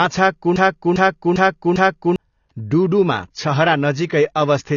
माछाकुण्ड डुडुमा छहरा नजिकै अवस्थित